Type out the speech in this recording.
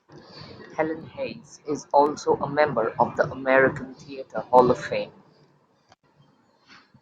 Helen Hayes is also a member of the American Theatre Hall of Fame.